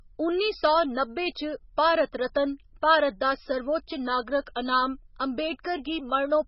उन्नी सौ नब्बै च, भारत रत्न, भारत दा सर्वोच्च नागरक अनाम, अम्बेडकर गी मरणोपरांत